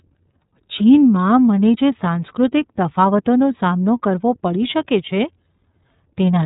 ચીનમાં મને જે સાંસ્કૃતિક તફાવતોનો સામનો કરવો પડી શકે છે, તેનાથી